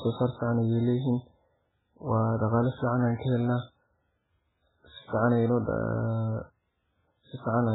sosar fican ayay leyihin, waa daqala fican ayan kahelna si fican